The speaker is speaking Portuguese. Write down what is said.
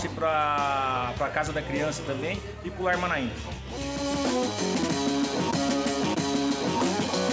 para a Casa da Criança também e para o Lar Manaína.